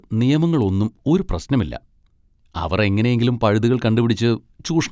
നിയമങ്ങൾ ഒന്നും ഒരു പ്രശ്നം ഇല്ല, അവർ എങ്ങനെയെങ്കിലും പഴുതുകൾ കണ്ടുപിടിച്ച് ചൂഷണം